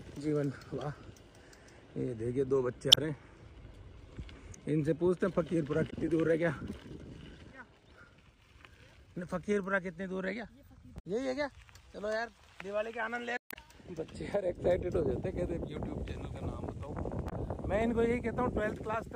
जीवन वाह ये देखिए दो बच्चे रहे हैं इनसे पूछते हैं फकीरपुरा कितनी दूर है क्या फकीरपुरा कितनी दूर है क्या यही है क्या चलो यार दिवाली का आनंद ले बच्चे यार एक्साइटेड हो जाते हैं कहते यूट्यूब चैनल का नाम बताओ मैं इनको यही कहता हूँ ट्वेल्थ क्लास